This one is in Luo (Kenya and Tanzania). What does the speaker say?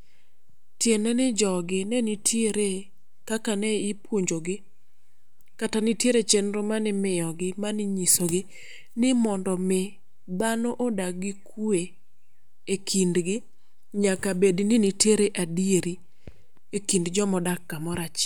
Tiendeni jogi nenitiere kaka ne ipuonjogi kata nitiere chenro mane imiyogi mane inyisogi ni mondo mi dhano odag gi kwe ekindgi nyaka bedni nitiere adieri ekind joma odak kamoro